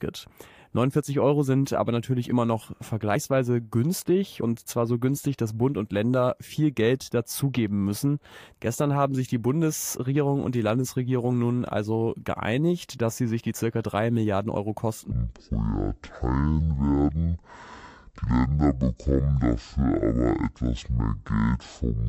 49 Euro sind aber natürlich immer noch vergleichsweise günstig und zwar so günstig, dass Bund und Länder viel Geld dazugeben müssen. Gestern haben sich die Bundesregierung und die Landesregierung nun also geeinigt, dass sie sich die circa 3 Milliarden Euro Kosten pro Jahr teilen werden. Die Länder bekommen dafür aber etwas mehr Geld vom